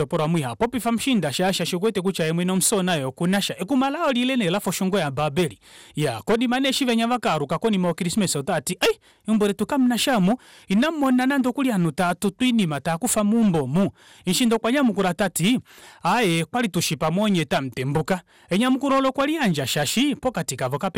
moshitopolwa aamo ihapopifa mushiinda shaashi okuwete kutya unya omufyoona yee okunasha ekuma laye olile nee lafa osungo yababeli iyaa konima nee eshi venya vakaluka konima yo chrismas otaati ai meumbo letu kamunasha aamo inamumona nande okuli ovanhu tava tutu oinima taakufa meumbo omu mushiinda okwanyamukula tati aaye okwali tushi pamwe onye tamutembuka enyamukulo olo okweliyadja shaashi pokati kavo kapena